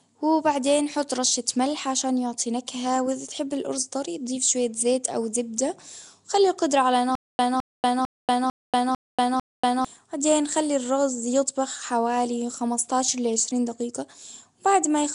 وبعدين حط رشة ملح عشان يعطي نكهة ،وإذا بتحب الأرز طري ضيف شوية زيت او زبدة. خلي القدرة على نار بعدين خلي الرز يطبخ حوالي خمسة عشر لعشرين دقيقة بعد ما